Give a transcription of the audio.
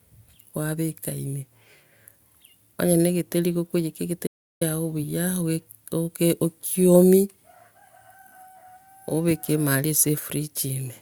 kwabeka ime. Onya ne egitheri, nigo okoiyeka egitheri kiao buya, obe- oke- okiomia obeke ime aria ase efridge ime.